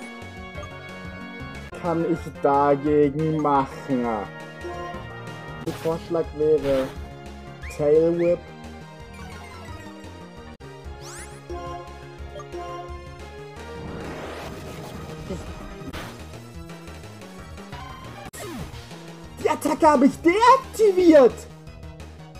kann ich dagegen machen? Vorschlag wäre Tail Whip Die Attacke habe ich deaktiviert!